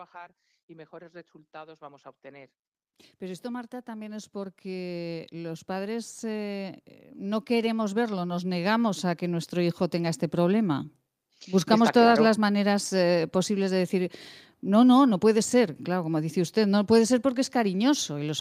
trabajar y mejores resultados vamos a obtener. Pero esto, Marta, también es porque los padres eh, no queremos verlo, nos negamos a que nuestro hijo tenga este problema. Buscamos todas las maneras eh, posibles de decir, no, no, no puede ser, claro, como dice usted, no puede ser porque es cariñoso y los